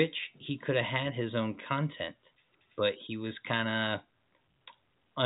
rich, he could have had his own content, but he was kind of